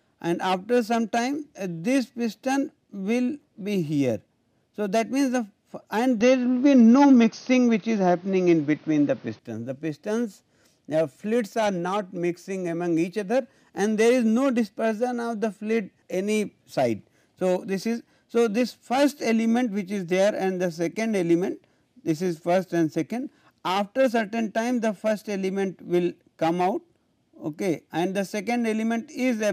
and after some time uh, this piston will be here. So, that means the and there will be no mixing which is happening in between the pistons. The pistons uh, fluids are not mixing among each other and there is no dispersion of the fluid any side. So, this is so this first element which is there and the second element this is first and second after certain time the first element will come out okay and the second element is